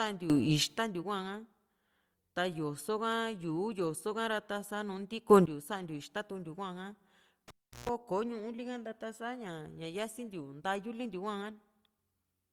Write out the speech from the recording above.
santiu ixta ntiu hua´a ta yoso ka yu´u yoso ka ra nùù ntikontiu santiu ixta tukuntiu hu´a ko´o ñuuli ha nta sa´ña ña yasintiu ntayulintiu hua